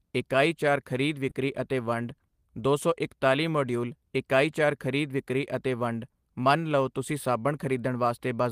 ਇਕਾਈ ਚਾਰ ਖਰੀਦ ਵਿਕਰੀ ਅਤੇ ਵੰਡ ਦੋ ਸੌ ਇਕਤਾਲੀ ਮਾਡਿਊਲ ਇਕਾਈ ਚਾਰ ਖਰੀਦ ਵਿਕਰੀ ਅਤੇ ਵੰਡ ਮੰਨ ਲਓ ਤੁਸੀਂ ਸਾਬਣ ਖਰੀਦਣ ਵਾਸਤੇ